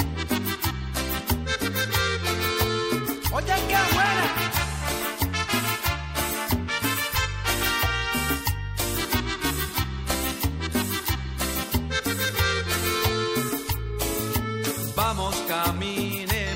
Vamos, caminemos